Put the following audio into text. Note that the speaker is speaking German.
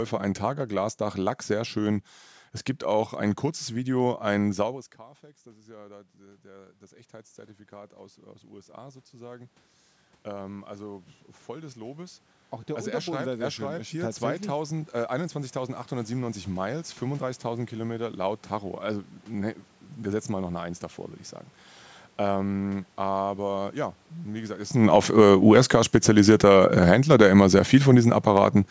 Käufer, ein Targa Glasdach, Lack sehr schön. Es gibt auch ein kurzes Video, ein sauberes Carfax, das ist ja der, der, das Echtheitszertifikat aus, aus USA sozusagen. Ähm, also voll des Lobes. Auch der also er schreibt, er schreibt hier äh, 21.897 Miles, 35.000 Kilometer laut Taro. Also ne, wir setzen mal noch eine Eins davor, würde ich sagen. Ähm, aber ja, wie gesagt, ist ein auf äh, USK spezialisierter äh, Händler, der immer sehr viel von diesen Apparaten